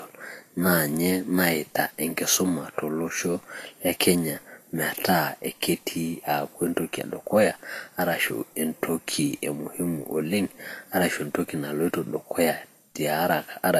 naa ninye naeta enkisuma to losho le Kenya metaa ketii aaku entoki e dukuya, arashu entoki e muhimu oleng, arashu entoki naloito dukuya te haraka,